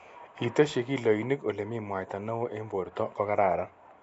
iteshi kiloinik olemii mwaita neoo eng porto kogararan